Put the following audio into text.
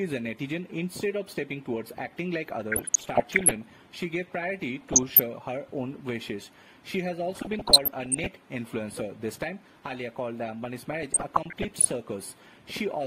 is a netizen. Instead of stepping towards acting like other star children, she gave priority to her own wishes. She has also been called a net influencer. This time, Alia called the Ambani's marriage a complete circus. She also